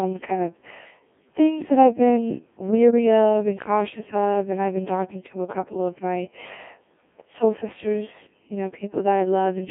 kind of things that I've been weary of and cautious of. And I've been talking to a couple of my soul sisters, you know, people that I love and